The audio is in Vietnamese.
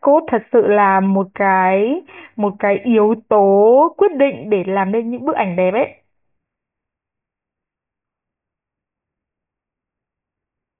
code thật sự là một cái một cái yếu tố quyết định để làm nên những bức ảnh đẹp ấy.